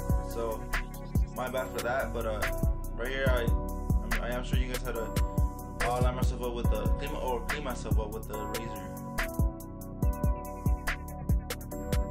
So my bad for that. But uh, right here, I I am mean, sure you guys had to. i uh, line myself up with the clean or clean myself up with the razor.